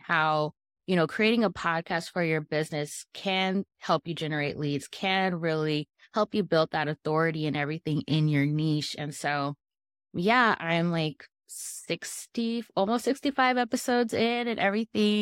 how, you know, creating a podcast for your business can help you generate leads, can really help you build that authority and everything in your niche. And so, yeah, I'm like 60, almost 65 episodes in and everything.